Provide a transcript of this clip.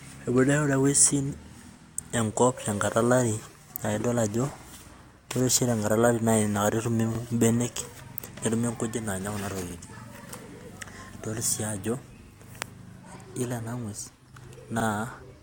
eponu ake kuna ng'uesin enkop tenkata alari, ah idol ajo, ore oshi tenkata olari naa inakata etumi ibenek, netimi nkujit naanya kuna tokiting. Nidol si ajo, yiolo ena ng'ues, naa